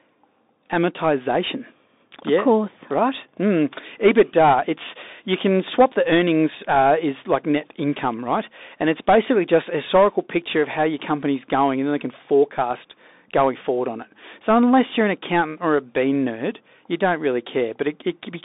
amortization. Yeah, of course. Right. Mm. EBITDA. It's you can swap the earnings uh, is like net income, right? And it's basically just a historical picture of how your company's going, and then they can forecast going forward on it. So unless you're an accountant or a bean nerd, you don't really care. But it, it